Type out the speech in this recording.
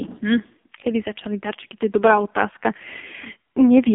Hm. Kedy začali darčeky? To je dobrá otázka. Neviem.